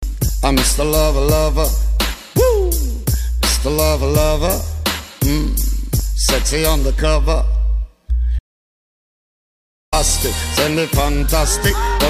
I'm Mr. Lover Lover. Woo! Mr. Lover Lover. Mmm. Sexy on the cover. Boombastic, send me fantastic.